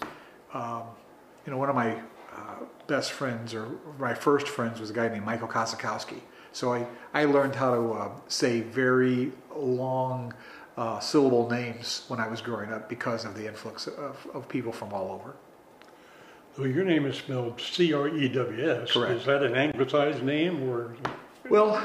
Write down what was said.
um, you know, one of my uh, best friends or my first friends was a guy named Michael Kosakowski. So I, I learned how to uh, say very long uh, syllable names when I was growing up because of the influx of, of people from all over. Well, your name is spelled C R E W S. Correct. Is that an anglicized name or? Well,